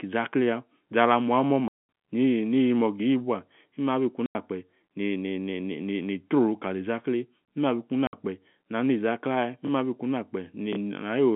izaklee ya izi ala mua o̱mo̱ma ni iyi inioga iyi bua. Imme abi kuna kpe̱ na ni izaklee aya imme̱ abi kuna kpe na yoru